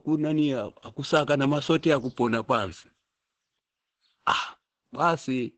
akusaka na amasote iyapona pansi basi